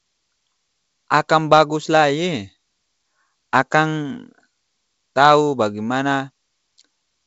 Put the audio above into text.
akang bagus lai e, akang tau bagemana